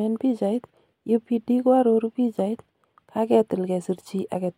pichait, UPD koaroru pichait," kagetil kesir chi